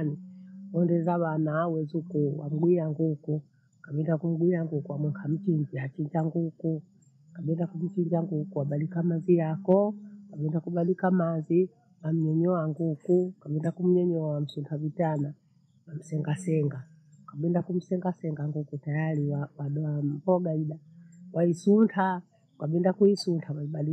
huende zawana waweze kuharibia nguku. Kabisa kuhungulia nguku kwamwika mchinja, achinja nguku. Aghenda kukichinja nguku, wabandika mathi yakoo, waghenda kubandika mazi wamnyonyoa nguku, kaminda kumnyonyoa wamsuta vitana, wamsenga senga. Ukabinda kumsenga senga nguku tayari wa- wadoa mmh! hoga ida waisuntaa. Kwabinda kuisunta webandika